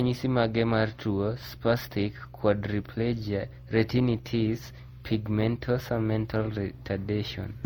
ranyisis mage mar tuo Spastic quadriplegia retinitis pigmentosa mental retardation?